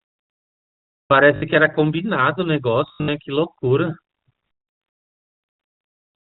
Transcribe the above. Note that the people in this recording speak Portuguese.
Parece que era combinado o negócio, né? Que loucura.